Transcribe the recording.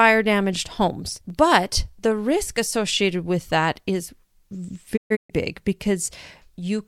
fire damaged homes, but the risk associated with that is very big because you